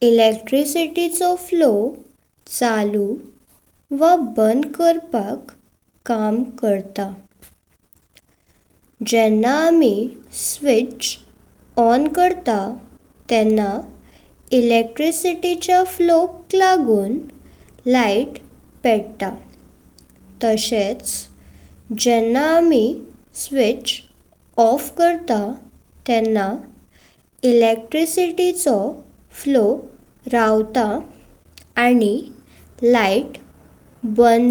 इलेक्ट्रिसिटीचो flow चालू वा बंद करपाक काम करता। जेंव्हा आमी स्विच ऑन करता तेव्हा इलेक्ट्रिसिटी चा फ्लो'क लागून लाइट पेटता तशेच जेंव्हा आमी स्विच ऑफ करता। तेव्हा इलेक्ट्रिसिटीचो फ्लो रावता आणि लाइट बंद